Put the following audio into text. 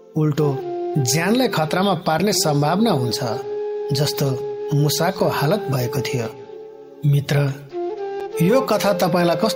उल्टो ज्यानलाई खतरामा पार्ने सम्भावना हुन्छ जस्तो मुसाको हालत भएको थियो मित्र यो कथा तपाईँलाई कस्तो